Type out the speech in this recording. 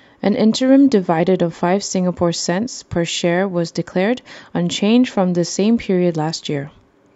an interim dividend of five Singapore cents per share was declared unchanged from the same period last year